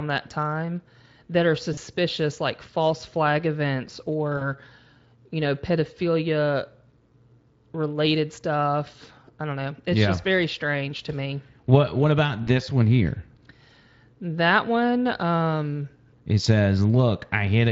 that time that are suspicious like false flag events or you know pedophilia related stuff. I don't know. It's yeah. just very strange to me. What What about this one here? That one. Um, it says, "Look, I hit a